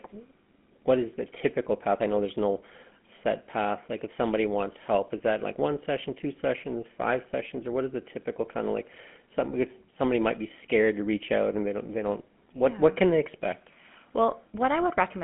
what is the typical path? I know there's no set path? Like if somebody wants help, is that like one session, two sessions, five sessions, or what is the typical kind of like? Some somebody might be scared to reach out and they don't they don't. What yeah. what can they expect? Well, what I would recommend